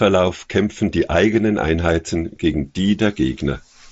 Spielverlauf kämpfen die eigenen Einheiten gegen die der Gegner.